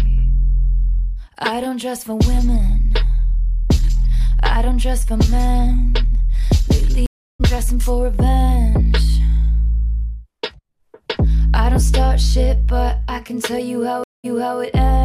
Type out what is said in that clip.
I don't dress for women, I don't dress for men. Lately dressing for revenge I don't start shit, but I can tell you how it